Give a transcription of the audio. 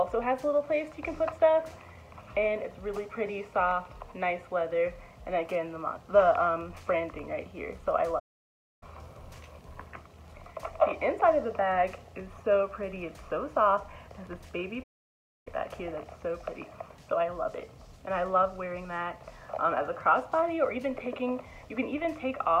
also has a little place you can put stuff. And it's really pretty, soft, nice leather. And again, the, the um, branding right here, so I love inside of the bag is so pretty. It's so soft. It has this baby back here that's so pretty. So I love it. And I love wearing that um, as a crossbody or even taking, you can even take off